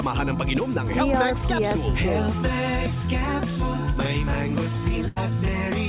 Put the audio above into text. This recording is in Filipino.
Samahan ng pag-inom ng Health DRPS2. Max capsule Health Max capsule May mangosteen at berries